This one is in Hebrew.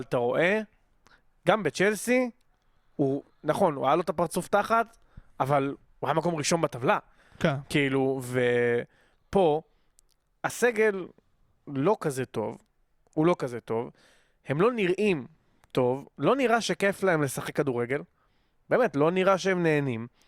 אתה רואה, גם בצ'לסי, הוא, נכון, הוא היה לו את הפרצוף תחת, אבל הוא היה מקום ראשון בטבלה. כן. כאילו, ופה, הסגל לא כזה טוב, הוא לא כזה טוב, הם לא נראים טוב, לא נראה שכיף להם לשחק כדורגל, באמת, לא נראה שהם נהנים.